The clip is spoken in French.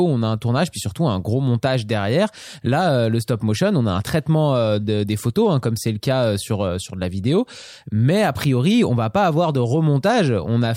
où on a un tournage puis surtout un gros montage derrière. Là, euh, le stop motion, on a un traitement des photos hein, comme c'est le cas sur sur de la vidéo, mais a priori, on va pas avoir de remontage. On a